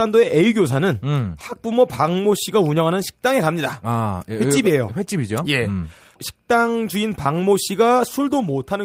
흑산도의 A 교사는 음. 학부모 박모 씨가 운영하는 식당에 갑니다. 아, 예, 예 횟집이에요. 횟집이죠. 예. 음. 식당 주인 박모 씨가 술도 못하는